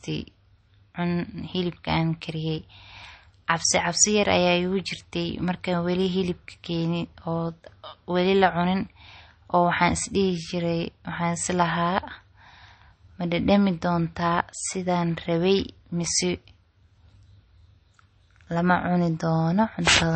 helabka an kariyay cabsicabsi yar aya igujurti markan helabka geyay wili lacunin waxan islaha madadami donta sidan rabi mase lamacuni dono cuntadan.